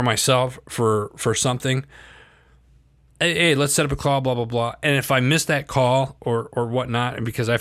myself for for something hey, hey, let's set up a call blah blah blah and if i miss that call or or whatnot and because i